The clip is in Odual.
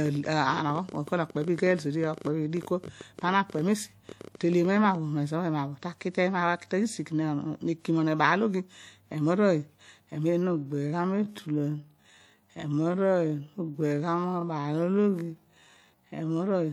amanogho aghol okpe igheel zodi ana udighi kua pana na pue mesi, na va mezo ama bho take taghisigh neekima nobaalologhi, ema arooy no gbeel gha metulan ema arooy no gheel gha meebaalologh ema arooy